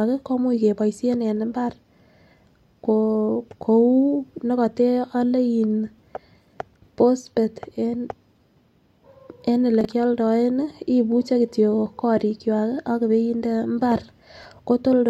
kii ko imuch keboishen en imbar, koo kou nekote ole iin posphet en ole kioldoen nii ibuche kityok korikwak kii ak ipeide imbar kotoldolitu